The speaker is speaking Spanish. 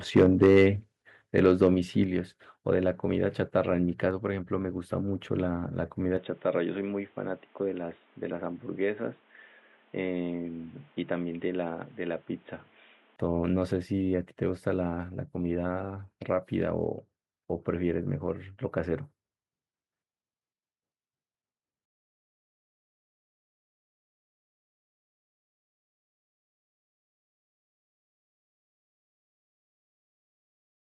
opción de, de los domicilios o de la comida chatarra. En mi caso, por ejemplo, me gusta mucho la, la comida chatarra. Yo soy muy fanático de las, de las hamburguesas em, y también de la, de la pizza. To- no sé si a ti te gusta la, la comida rápida o, o prefieres mejor lo casero.